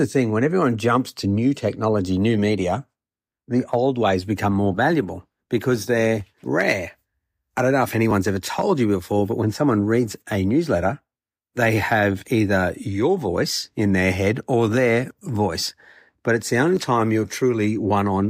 the thing when everyone jumps to new technology, new media, the old ways become more valuable because they're rare. I don't know if anyone's ever told you before, but when someone reads a newsletter, they have either your voice in their head or their voice. But it's the only time you're truly one on